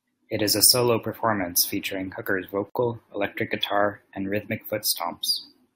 It is a solo performance featuring Hooker's vocal, electric guitar, and rhythmic foot stomps.